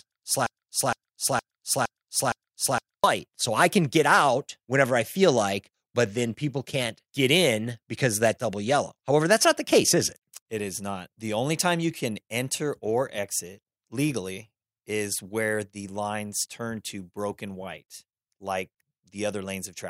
white. So I can get out whenever I feel like, but then people can't get in because of that double yellow. However, that's not the case, is it? It is not. The only time you can enter or exit legally is where the lines turn to broken white, like the other lanes of